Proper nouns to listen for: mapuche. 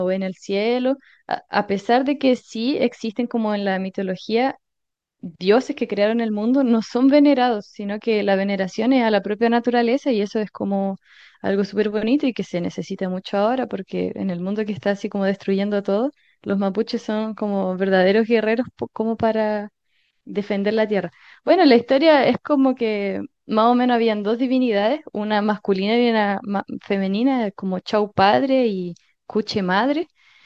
o en el cielo, a, a pesar de que sí existen como en la mitología dioses que crearon el mundo no son venerados, sino que la veneración es a la propia naturaleza y eso es como algo súper bonito y que se necesita mucho ahora porque en el mundo que está así como destruyendo todo, los mapuches son como verdaderos guerreros po- como para defender la tierra. Bueno, la historia es como que más o menos habían dos divinidades, una masculina y una ma- femenina, como Chau Padre y Cuche Madre